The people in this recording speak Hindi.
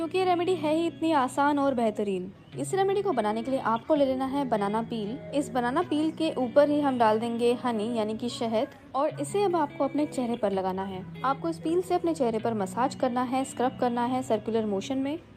क्योंकि ये रेमेडी है ही इतनी आसान और बेहतरीन इस रेमेडी को बनाने के लिए आपको ले लेना है बनाना पील इस बनाना पील के ऊपर ही हम डाल देंगे हनी यानी कि शहद और इसे अब आपको अपने चेहरे पर लगाना है आपको इस पील से अपने चेहरे पर मसाज करना है स्क्रब करना है सर्कुलर मोशन में